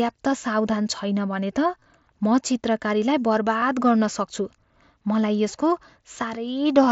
पर्याप्त सावधान छैन भने त म चित्रकारीलाई बर्बाद गर्न सक्छु। मलाई यसको साह्रै